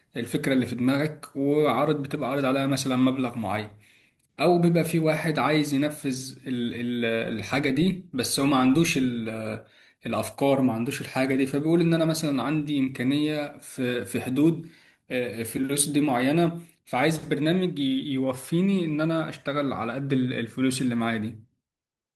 الفكره اللي في دماغك وعرض بتبقى عارض عليها مثلا مبلغ معين او بيبقى في واحد عايز ينفذ ال- ال- الحاجه دي بس هو ما عندوش ال- الافكار ما عندوش الحاجه دي فبيقول ان انا مثلا عندي امكانيه في في حدود آه، فلوس دي معينه فعايز برنامج ي- يوفيني ان انا اشتغل على قد ال- الفلوس اللي معايا دي